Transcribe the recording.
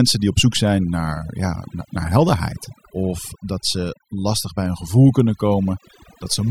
mensen die op zoek zijn naar, ja, naar, helderheid. Of dat ze lastig bij een gevoel kunnen komen. Dat ze